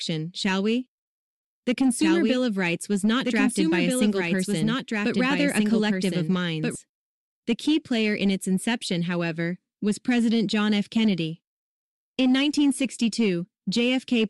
shall we? The Consumer Bill of Rights was not drafted by a single person, but rather a collective of minds. The key player in its inception, however, was President John F. Kennedy. In 1962, JFK